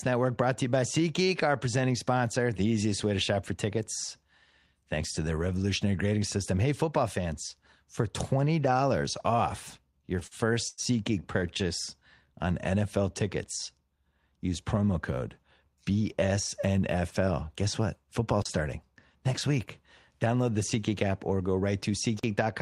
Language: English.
Network, brought to you by SeatGeek, our presenting sponsor, the easiest way to shop for tickets, thanks to their revolutionary grading system. Hey, football fans, for $20 off your first SeatGeek purchase on NFL tickets, use promo code BSNFL. Guess what? Football's starting next week. Download the SeatGeek app or go right to SeatGeek.com